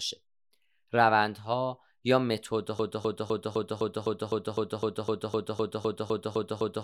باشه روندها یا متدهای